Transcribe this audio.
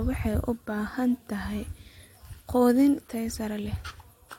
waxay u baahan tahay quudin tayo sare leh.